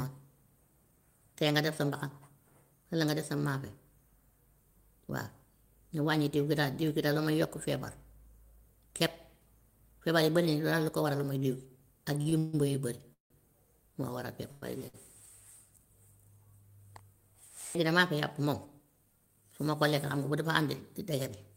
tey nga def sa mbaxal, walla nga def sa maafe waa ñu wàññi diw bi daal diw bi daal damay yokk feebar kepp. Feebar yu bari daal li ko waral mooy diw ak jumbo yu bari, moo waral feebar yëpp. Lii de maafe yàpp moom su ma ko lekk xam nga boobu dafa andi dege bi,